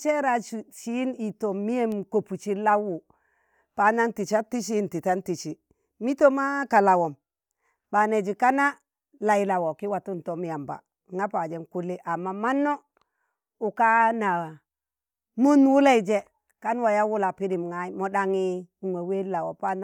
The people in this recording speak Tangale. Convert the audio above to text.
sẹẹra si sijin i tom miyem kopudsin lauwu, pandan tisad tisi n'tisan tisi mito ma, ka lawom ɓa neeji ka na lai lawo ki watun tom yamba, ngan paaje n'kulli amma mano ụka na, mo̱n wulei je kan waa yaa wụla pidim gayi mo ɗanyi n'waa ween lawo pandon